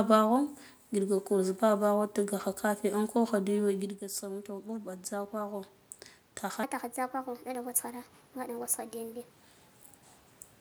babakho giɗgako za babakho tikgakha za kafe inkolaha da yuwe bidig da sannu mɓuɓa jzakako takha takha jzakaka gwaɗi gwaskhara gwaɗa gwaska diyan bi